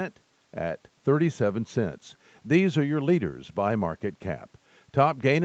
at 37 cents. These are your leaders by market cap. Top gainers